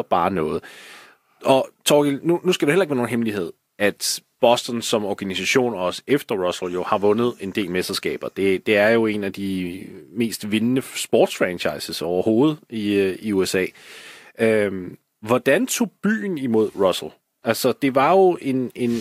bare noget. Og Torgild, nu, nu skal du heller ikke være nogen hemmelighed at Boston som organisation og også efter Russell jo har vundet en del mesterskaber. Det, det er jo en af de mest vindende sportsfranchises overhovedet i, øh, i USA. Øhm, hvordan tog byen imod Russell? Altså, det var jo en, en,